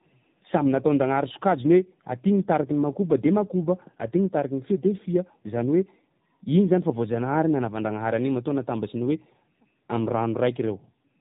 samby nataon-dragnahary sokajiny hoe aty gny tariky ny makoba de makoba aty gny tariky ny fia de fia, zany hoe igny zany fa voajanahary nanavan-dragnahary an'igny matoa natambatriny hoe am'rano raiky reo.